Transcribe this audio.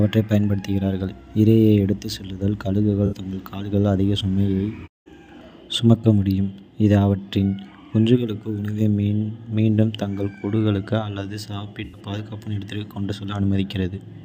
அவற்றைப் பயன்படுத்துகிறார்கள். இரையை எடுத்துச் செல்லுதல் கழுகுகள் தங்கள் கால்களால் அதிக சுமைகளைச் சுமக்க முடியும், இது அவற்றின் குஞ்சுகளுக்கு உணவை மீண்டும் தங்கள் கூடுகளுக்கு அல்லது சாப்பிட பாதுகாப்பான இடத்திற்கு கொண்டு செல்ல அனுமதிக்கிறது.